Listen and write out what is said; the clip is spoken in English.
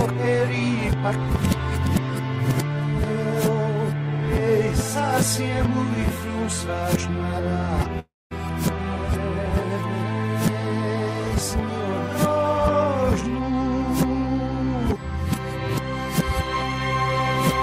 zorreripa Eu, essa sempre fui um sasnará